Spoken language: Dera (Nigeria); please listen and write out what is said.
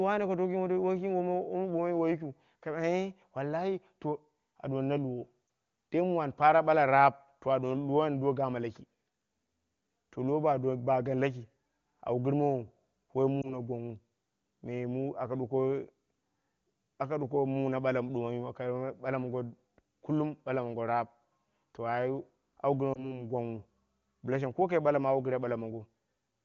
wane ka do gɨn wonduwoi bo woi ki womu wun ɓoowai, woi yikiu kai eh wallahi a ɗuwoni na luwo dai mum an ɓala raap a ɗuwoni luwa an do gama laki. To luwo ba gani laki au gɨrmowo woi mum gwangnghu, me mu aka ɗuko aka ɗuko mum na ɓala ɗmoi yu aka ye ɓala mongo kullum ɓala kongo raap to ai dwu gɨrmowo gwangnghu, mondin shjang ko kai ɓala ma awu gɨre ɓala mongou.